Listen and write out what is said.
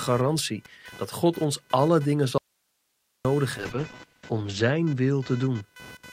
garantie dat God ons alle dingen zal nodig hebben om Zijn wil te doen,